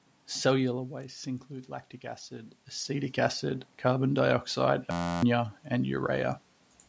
Cellular wastes include lactic acid, acetic acid, carbon dioxide, ammonia, and urea.